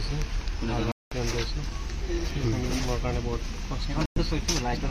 ভাল ভাল ফ্ৰেণ্ড হৈছে মোৰ কাৰণে বহুত